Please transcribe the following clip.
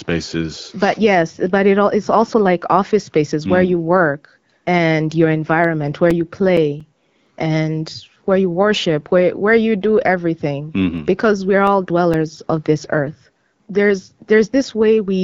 spaces. But yes, but it all, it's also like office spaces mm. where you work and your environment, where you play and where you worship, where where you do everything mm-hmm. because we're all dwellers of this earth. There's there's this way we